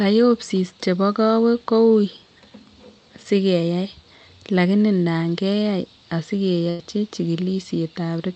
Biopsies chebo kaweg ko uui sikeyaai , lakini nan keyai asikeyachichigilisiet ab